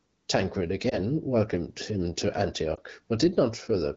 Tancred again welcomed him to Antioch but did not further